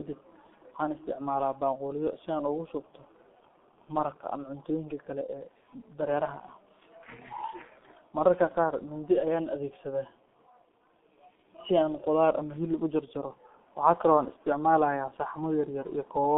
kadib, waxaan isticmaalaa baaquliyo si aan ugu shubto maraqa ama cuntooyinka kale ee dareeraha ah. Mararka qaar, mindi ayaan adeegsadaa si aan khudaar ama hilib u jarjaro. Waxa kale oo aan isticmaalayaa saxamo yar-yar iyo koobab